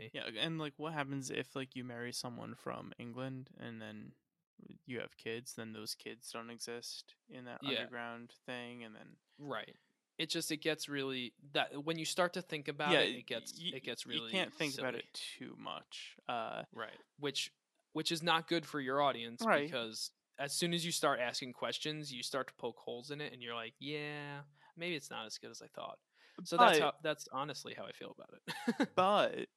Yeah, and like what happens if like you marry someone from England and then you have kids, then those kids don't exist in that yeah. underground thing and then Right it just it gets really that when you start to think about yeah, it it gets it gets really you can't think silly. about it too much uh, right which which is not good for your audience right. because as soon as you start asking questions you start to poke holes in it and you're like yeah maybe it's not as good as i thought so but, that's how that's honestly how i feel about it but